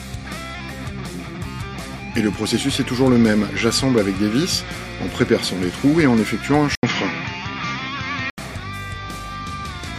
Et le processus est toujours le même, j'assemble avec des vis, en préperçant les trous et en effectuant un chanfrein.